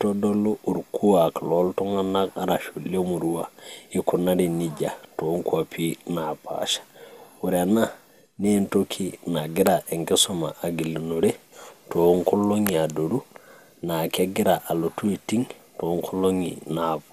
kitodolu orkuaak looltunganak, araashu lemurua. eikunari nejia too nkuapi napaasha. ore ena naa entoki nagira enkisuma agilunore, tooo nkolong'i adoru na kegira alotu aiting' too nkolong'i naapuonu.